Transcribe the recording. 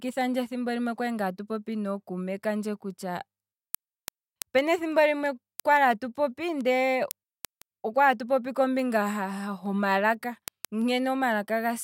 esiku limwe twali tatu popi nookuume kandje kutya, opena ethimbo limwe kwali tatu popi ndele okwali tatu popi kombinga ho- homalaka, nkene omalaka